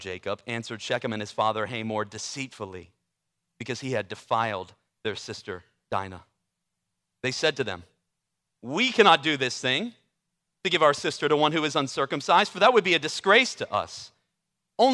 Jacob answered Shechem and his father Hamor deceitfully because he had defiled their sister Dinah. They said to them, We cannot do this thing to give our sister to one who is uncircumcised, for that would be a disgrace to us. Only